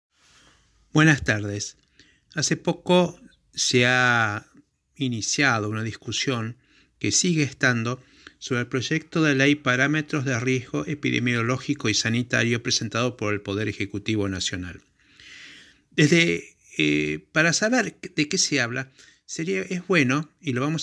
Buenas tardes. Hace poco se ha iniciado una discusión que sigue estando sobre el proyecto de ley Parámetros de Riesgo Epidemiológico y Sanitario presentado por el Poder Ejecutivo Nacional. Desde, eh, para saber de qué se habla, sería, es bueno, y lo vamos